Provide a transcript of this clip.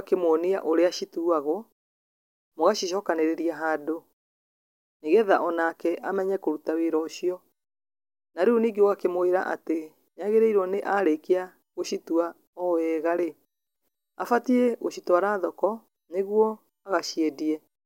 ũgakĩmonia ũrĩa cituagwo mũgacicokanĩrĩria handũ, nĩgetha onake amenye kũruta wĩra ũcio na rĩũ ũgakĩmwĩra atĩ, nĩagĩrĩirwe arĩkia gũcitua owega rĩ abatie gũcitwara thoko ,nĩguo agaciendie